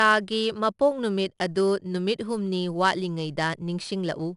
ꯁꯔꯥꯒꯤ ꯃꯄꯣꯛ ꯅꯨꯃꯤꯠ ꯑꯗꯨ ꯅꯨꯃꯤꯠ ꯍꯨꯝꯅꯤ ꯋꯥꯠꯂꯤꯉꯩꯗ ꯅꯤꯡꯁꯤꯡꯂꯛꯎ꯫